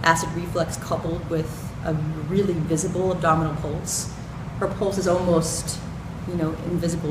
acid reflux coupled with a really visible abdominal pulse. Her pulse is almost, you know, invisible